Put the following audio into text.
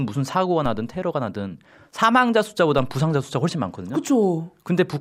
무슨 사고가 나든 테러가 나든 사망자 숫자보다는 부상자 숫자가 훨씬 많거든요. 그렇죠. 근데